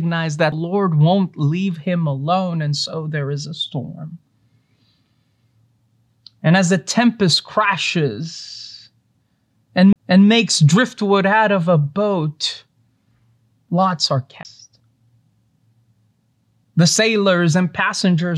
that Lord won't leave him alone, and so there is a storm. And as the tempest crashes and makes driftwood out of a boat, lots are cast. The sailors and passengers